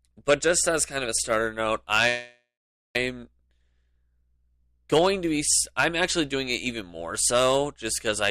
but just as kind of a starter note, I'm going to be. I'm actually doing it even more so, just because I